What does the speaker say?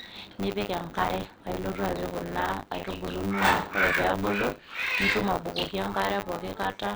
nipik enkare paa ilotu apik kuna aitubulu inonok , ore peebulu nitum abukoki enkare pooki kata